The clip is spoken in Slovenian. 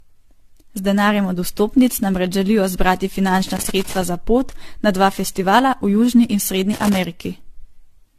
Z denarjem od vstopnic namreč želijo zbrati finančna sredstva za pot na dva festivala v Južni in Srednji Ameriki.